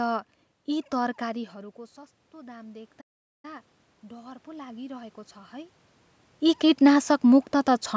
त यी तरकारीहरूको सस्तो दाम देख्ता डर पो लागिरहेको छ है। यी किटनाशकमुक्त त